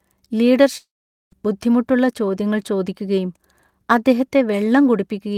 leadership ബുദ്ധിമുട്ടുള്ള ചോദ്യങ്ങൾ ചോദിക്കുകയും അദ്ദേഹത്തെ വെള്ളം കുടിപ്പിക്കുകയും